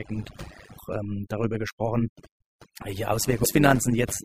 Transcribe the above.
auch ähm, darüber gesprochen, welche Auswirkungen Bundesfinanzen jetzt